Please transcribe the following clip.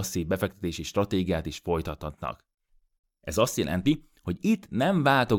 passzív befektetési stratégiát is folytathatnak. Ez azt jelenti, hogy itt nem váltogat